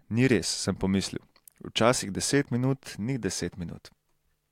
ni res, sem pomislil, včasih deset minut ni deset minut.